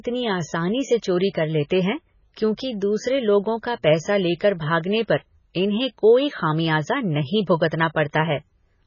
इतनी आसानी से चोरी कर लेते हैं, क्योंकि दूसरे लोगों का पैसा लेकर भागने पर इन्हें कोई खामियाजा नहीं भुगतना पड़ता है।